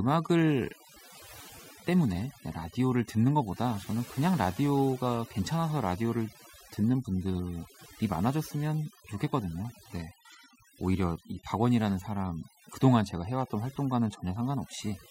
음악을 때문에 네, 라디오를 듣는 것보다 저는 그냥 라디오가 괜찮아서 라디오를 듣는 분들이 많아졌으면 좋겠거든요. 네. 오히려 이 박원이라는 사람, 그동안 제가 해왔던 활동과는 전혀 상관없이